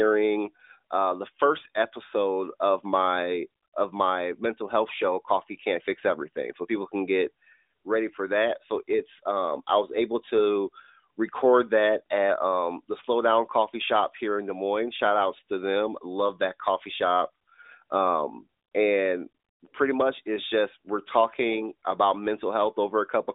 premiering uh, the first episode of my of my mental health show, Coffee Can't Fix Everything. So people can get ready for that. So it's um, I was able to record that at um, the Slowdown Coffee Shop here in Des Moines. Shout outs to them. Love that coffee shop. Um, and pretty much it's just we're talking about mental health over a cup of